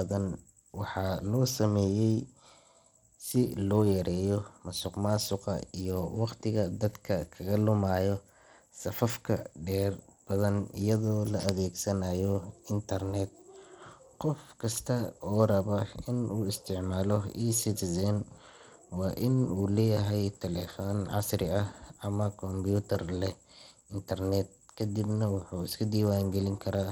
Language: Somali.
badan waxaa loo sameeyay si loo yareeyo musuqmaasuqa iyo waqtiga dadka kaga lumaya safafka dhererka badan iyadoo la adeegsanayo internet qof kasta oo raba inuu isticmaalo eCitizen waa inuu leeyahay taleefan casri ah ama kombuyuutar leh internet kadibna wuxuu iska diiwaan gelin karaa